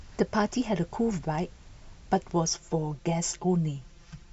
the party had A cool vibe but was for guests only